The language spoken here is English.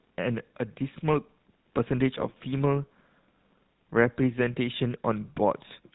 and a dismal percentage of female representation on boards